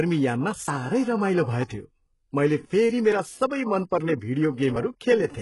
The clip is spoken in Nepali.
गर्मी याममा साह्रै रमाइलो भएथ्यो। मैले फेरि मेरा सबै मनपर्ने भिडियो गेमहरू खेलेथेँ।